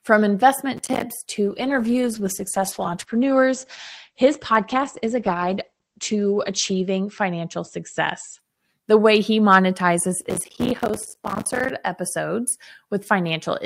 from investment tips to interviews with successful entrepreneurs. His podcast is a guide to achieving financial success. The way he monetizes is he hosts sponsored episodes with financial